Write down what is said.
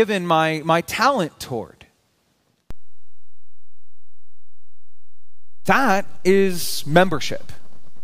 given my, my talent toward. That is membership